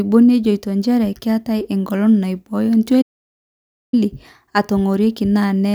Oloiboni ojoito njere ketaa engolon naiboyo ntioli etangoroki na neye